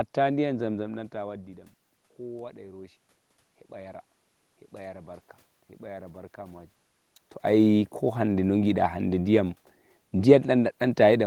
hatta ndiyam zam- zam ta waddi dam kowa wadai roshin heɓa yara heɓa yara barka majum to ai ko hanɗe no gida ndiyam ndiyam dam dadɗam a yi ai ɗam